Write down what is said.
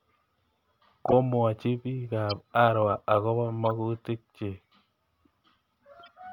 Komwochi piik ap Arua akopo makutik chik.